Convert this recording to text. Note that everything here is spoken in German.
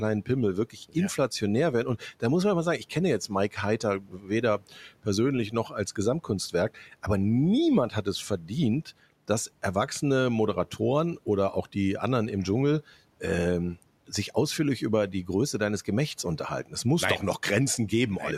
kleinen Pimmel wirklich ja. inflationär werden. Und da muss man mal sagen, ich kenne jetzt Mike Heiter weder persönlich noch als Gesamtkunstwerk, aber niemand hat es verdient, dass erwachsene Moderatoren oder auch die anderen im Dschungel ähm, sich ausführlich über die Größe deines Gemächts unterhalten. Es muss Nein. doch noch Grenzen geben, Nein.